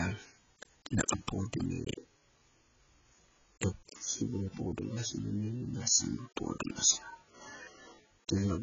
dang inak nga tuqudame e pusi ba ngat tugudam ga samani me mesan. Du tuqudam nasraqa. Ut lilak,